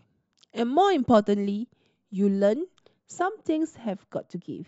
and more importantly you learn some things have got to give